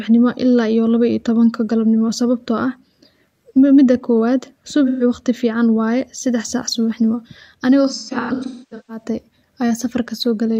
subaxnimo ila iyo lawa iyo tobanka galabnimo sababto ah, mida kowad subaxi wagti fican waye sedax sac subaxnimo, anigo sifican uso hurda qate aya safarka sogalayah.